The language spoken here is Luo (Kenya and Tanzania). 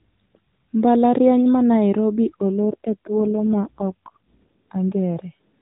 Mbalariany ma Nairobi olor e thuolo ma ok ang'ere